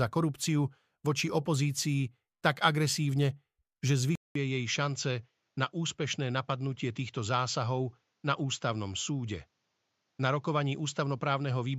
za korupciu voči opozícii tak agresívne, že zvyšuje jej šance na úspešné napadnutie týchto zásahov na ústavnom súde. Na rokovaní ústavnoprávneho